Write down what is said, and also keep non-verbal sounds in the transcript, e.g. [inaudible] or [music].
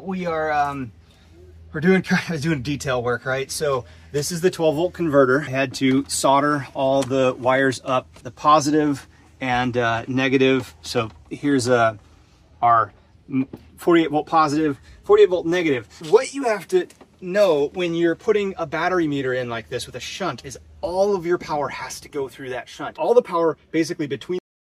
we are um, we're doing [laughs] doing detail work, right? So this is the 12 volt converter. I had to solder all the wires up, the positive and uh, negative. So here's a are 48 volt positive, 48 volt negative. What you have to know when you're putting a battery meter in like this with a shunt is all of your power has to go through that shunt. All the power basically between